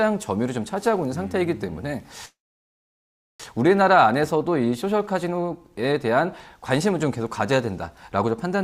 점유를 좀 차지하고 있는 상태이기 음. 때문에 우리나라 안에서도 이 소셜 카지노에 대한 관심을 좀 계속 가져야 된다라고 좀 판단되고